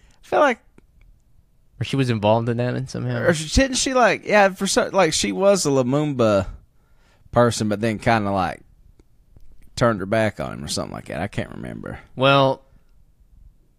I feel like or she was involved in that in somehow. Or didn't she like yeah for so, like she was a Lumumba person, but then kind of like turned her back on him or something like that. I can't remember. Well,